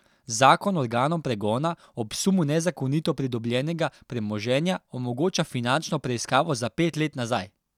Zakon organom pregona ob sumu nezakonito pridobljenega premoženja omogoča finančno preiskavo za pet let nazaj.